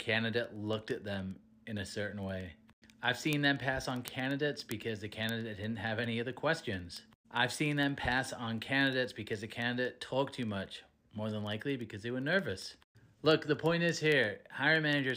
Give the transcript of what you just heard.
candidate looked at them in a certain way. I've seen them pass on candidates because the candidate didn't have any of the questions. I've seen them pass on candidates because the candidate talked too much, more than likely because they were nervous. Look, the point is here hiring managers